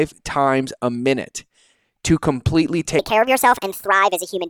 times a minute to completely take care of yourself and thrive as a human